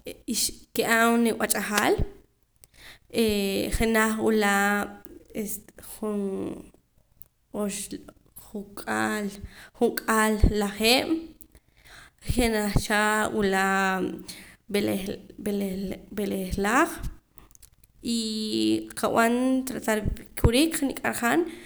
ix ka'ab' niwach'ajal ee jenaj wula este jun oxla ju'k'ahl junk'ahl lajeeb' jenaj cha wula b'elejlaj y qab'an tratar kurik nik'aj han